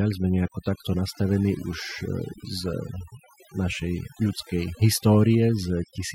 žiaľ sme nejako takto nastavení už e, z našej ľudskej histórie z tisícok